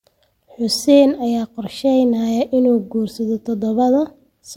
Xussein ayaa qorsheynaya inuu guursado toddobaadka